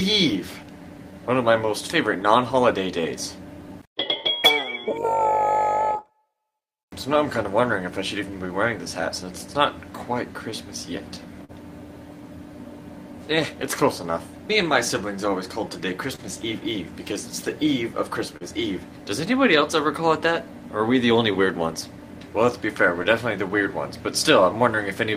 Eve! One of my most favorite non-holiday days. So now I'm kind of wondering if I should even be wearing this hat since it's not quite Christmas yet. Eh, it's close enough. Me and my siblings always called today Christmas Eve Eve because it's the eve of Christmas Eve. Does anybody else ever call it that? Or are we the only weird ones? Well, let's be fair, we're definitely the weird ones, but still, I'm wondering if